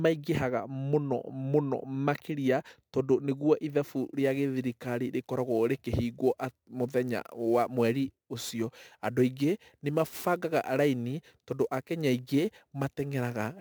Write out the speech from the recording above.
maingĩhaga mũno mũno makĩria, tondũ nĩguo ithabu rĩa gĩthirikari rĩkoragwo rĩkĩhingwo mũthenya wa mweri ũcio. Andũ aingĩ nĩ mabangaga raini tondũ akenya aingĩ matengeraga